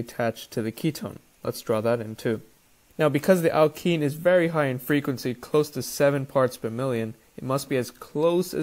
attached to the ketone. Let's draw that in too. Now, because the alkene is very high in frequency, close to 7 parts per million, it must be as close as